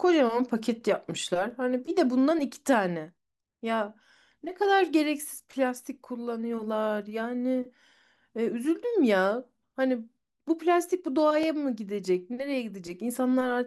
kocaman paket yapmışlar. Hani bir de bundan iki tane. Ya ne kadar gereksiz plastik kullanıyorlar. Yani e, üzüldüm ya. Hani bu plastik bu doğaya mı gidecek? Nereye gidecek? İnsanlar